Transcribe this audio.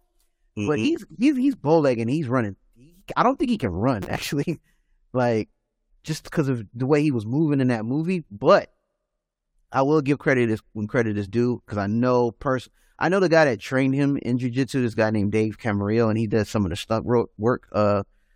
but he's he's he's bowlegging. He's running. I don't think he can run actually like just because of the way he was moving in that movie. But I will give credit when credit is due because I know person. I know the guy that trained him in jujitsu. This guy named Dave Camarillo, and he does some of the stunt work. Uh,